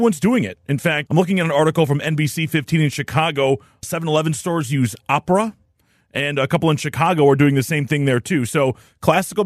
ones doing it. In fact, I'm looking at an article from NBC 15 in Chicago. 7 Eleven stores use opera, and a couple in Chicago are doing the same thing there, too. So, classical